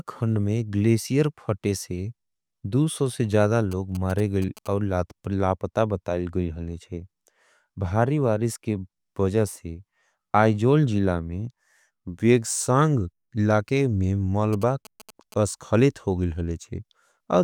उद्राखंड में गलेशियर फटे से दूसों से जादा लोग मारे गईल v अव लाध पर लापता बताईल गईल हलेचे। भारी वारिस के बज़ा से आईजोल जीला में वेगसांग लाके में मौलबाक अस्खलित होगिल हलेचे। अव